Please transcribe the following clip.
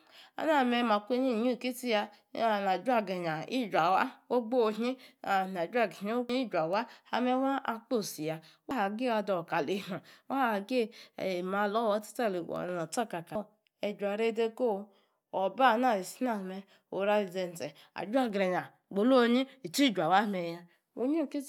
Alani makunyi nyrikitsiya ena ajuagrinya ijuawa ogbonyi, na juagrinye ameh waa akposiya wa agii enor kali ador waa agii malor na tsa ka ka adour ayi juaero dee ko obe na ali siname ajuagrinya gbolonyi ijuawa. Meya wu inyrikitsi